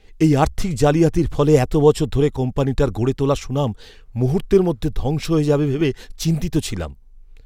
এই আর্থিক জালিয়াতির ফলে এত বছর ধরে কোম্পানিটার গড়ে তোলা সুনাম মুহূর্তের মধ্যে ধ্বংস হয়ে যাবে ভেবে চিন্তিত ছিলাম।